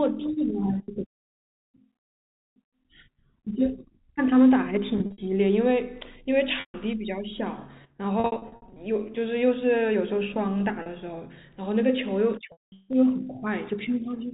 地吗？还是怎么我就看他们打还挺激烈，因为因为场地比较小，然后有就是又是有时候双打的时候，然后那个球又球速又很快，就乒乓乒